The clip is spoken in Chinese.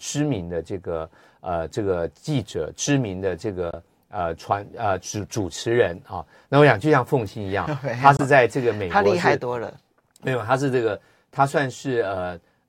知名的这个呃这个记者，知名的这个呃传呃主主持人啊。那我想就像凤信一样，她是在这个美国，她厉害多了。没有，他是这个，他算是呃